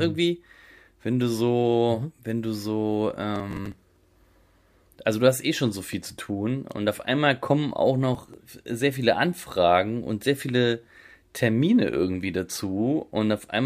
irgendwie? Wenn du so, mhm. wenn du so, ähm, also du hast eh schon so viel zu tun und auf einmal kommen auch noch sehr viele Anfragen und sehr viele Termine irgendwie dazu und auf einmal